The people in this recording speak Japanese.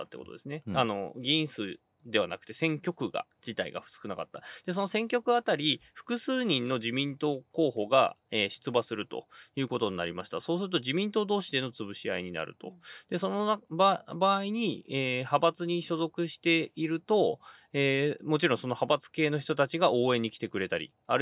ってことですね。うん、あの議員数ではなくて選挙区が自体が少なかった。で、その選挙区あたり、複数人の自民党候補が、えー、出馬するということになりました。そうすると自民党同士での潰し合いになると。で、その場合に、えー、派閥に所属していると、えー、もちろんその派閥系の人たちが応援に来てくれたり、ある